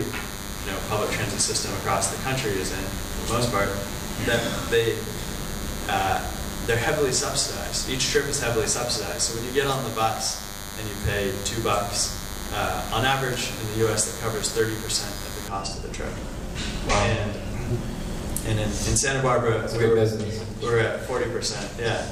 you know, public transit system across the country is in, for the most part, that they, uh, they're heavily subsidized. Each trip is heavily subsidized. So when you get on the bus and you pay two bucks, uh, on average in the U.S. that covers 30% of the cost of the trip. Wow. And, and in, in Santa Barbara, a good business. We're at 40%, yeah.